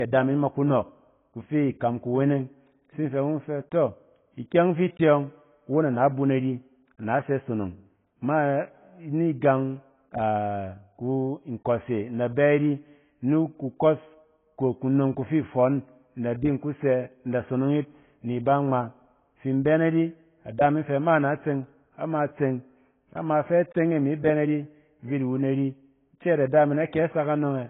ada min ma ka nↄk kufi ka kuweneng. Se in fɛ ni wu in fɛ tↄ, ikyɛng fi ite. ↄng, won ana bun nari ana tsɛ sonong, ma nigang a-ku-nkↄs e in da bɛ ari ni kukↄs, kunom fi ku fi fↄↄn in da bin kusɛ in da sonong-yit ni iba ngma. In fin bɛ na ri ada min fɛ ma ana tseng, ama tseng. Ama fɛ tseng e me, a bɛ nari vit iwu nari. In cɛɛt na ada min akɛ sak anↄng ɛ?